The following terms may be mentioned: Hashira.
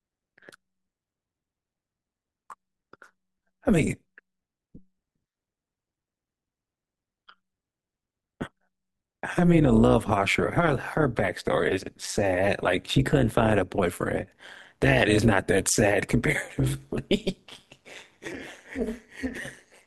I mean, I mean, I love Hashira. Her her backstory isn't sad. Like she couldn't find a boyfriend. That is not that sad comparatively.